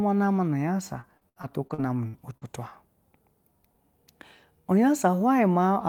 mwo name nu iyansa atwa ko name nu wotutwa iyansa hwiye maiun